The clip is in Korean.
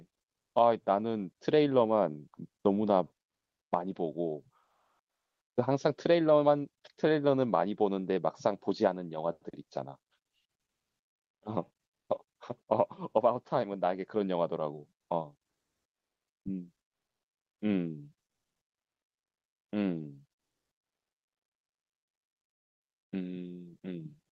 아, 나는 트레일러만 너무나 많이 보고 그 항상 트레일러만 트레일러는 많이 보는데 막상 보지 않은 영화들 있잖아. 어, 어, 어, 어, About Time은 나에게 그런 영화더라고. 어, 음, 음, 음. 음, 음,